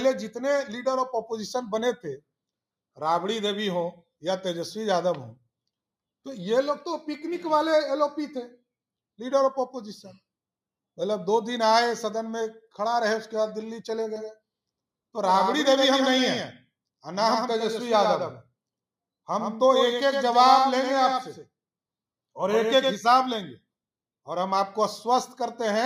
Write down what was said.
पहले जितने leader of opposition बने थे राबड़ी देवी हों या तेजस्वी यादव हों तो ये लोग तो पिकनिक वाले एलओपी थे लीडर ऑफ अपोजिशन मतलब दो दिन आए सदन में खड़ा रहे उसके बाद दिल्ली चले गए तो राबड़ी देवी हम नहीं हैं और ना हम तेजस्वी यादव हैं हम तो एक एक जवाब लेंगे आपसे और एक एक हिसाब लेंगे और हम आपको आश्वस्त करते हैं